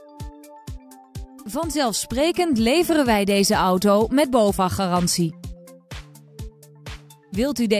Vanzelfsprekend leveren wij deze auto met BOVAG-garantie. Wilt u